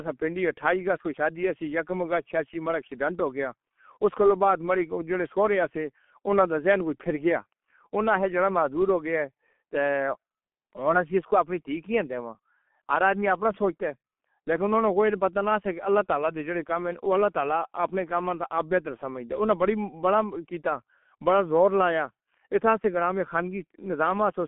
سی پنڈی اٹھائی اگست کو شادی آ سی، یکم اگست چھیاسی ماڑا اکسیڈنٹ ہو گیا۔ اس کولو بعد، ماڑے جیڑے سورےآ سے اننا دا زہن کجھ پھیر گیا، اننا آخیا ں جیے اے معذور ہوگیا اے، تے! ہن اسسی اسسے کو اپنی طی کیاں دیواں؟ ہر آدمی اپنا سوچتا اے۔ لیکن اننا اے پتہ نا سا کے اللہ تعالی دے جیڑے کم ہن اواللہ تعالیٰ اپنے کم دا بہترسمجھدا اے۔ اننا بڑی، انڈا کیتا، بڑا زور لایا۔ ایتھاں اسی گراں وچ خانگی نظام آ ساں